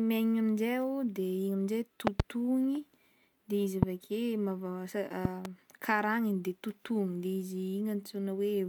megna igny aminjay o de igny njay totogny de izy avake a-karagniny de totogno de izy igny antsona hoe